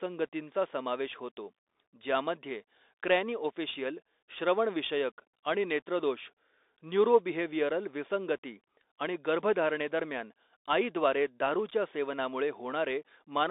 विसंगतींचा समावेश होतो, ज्यामध्ये क्रॅनिओफेशियल, श्रवणविषयक आणि नेत्रदोष, न्यूरोबिहेवियरल विसंगती आणि गर्भधारणेदरम्यान आईद्वारे दारूच्या सेवनामुळे होणारे